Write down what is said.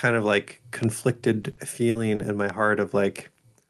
kind of like conflicted feeling in my heart of like